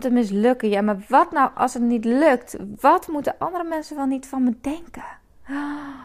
te mislukken. Ja, maar wat nou als het niet lukt? Wat moeten andere mensen wel niet van me denken?